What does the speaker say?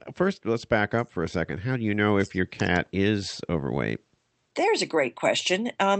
first, let's back up for a second. How do you know if your cat is overweight? There's a great question. Um,